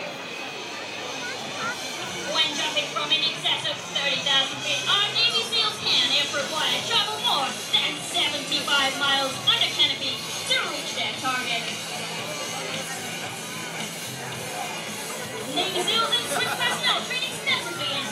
when jumping from in excess of 30,000 feet, our Navy SEALs can, if required, travel more than 75 miles under canopy to reach their target. Navy SEAls and SWCC personnel training extensively in